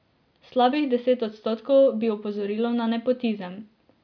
Slabih deset odstotkov bi opozorilo na nepotizem.